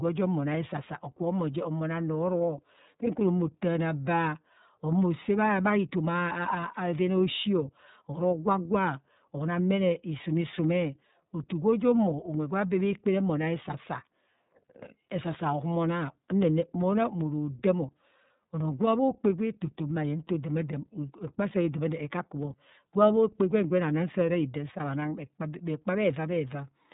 gwo jo humo na esasa okubho lume ji ona roro kwen kwen ohumo ji otaa na baa ahumo saa bhaitum a bhevan aoshio oro gwa gwa, ona mene isumisumee otu gwo jo humo unwe gwa baa kpaa re mo na esasa, esasa ohumo no mo na none mo na mo raa dam o. Onoo gwa bho kpaa gwe tato ma yee nto damadam, hekpa ɛaa damadam hekaku bho, gwa bho kpa gwen gwen ana saa ra daam saa bha na bhekpa bhevaa bhevaa.